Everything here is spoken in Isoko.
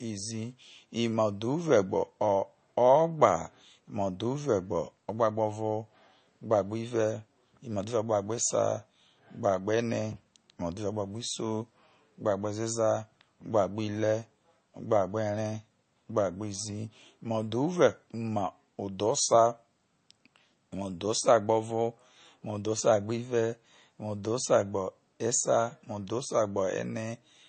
gbo̱izii, imauahuu e̱gbo̱ o̱ bgba, imaudhuve̱gbe o̱gba gbo̱vo̱. O̱ gbagbive, imadhuve̱gbe o̱gbagbesa. O̱gbergbene imaudhuve̱gbe o̱ gbagbisoi, o̱gbagbezeza, egbagbihre̱ o̱gbagberee o̱gbagbizii, imaudhuve̱, imaudhusa, imaudhosagbo̱vo̱. Imaudhosagbive̱, imaudhosa gbeihve̱, imaudhosagberee,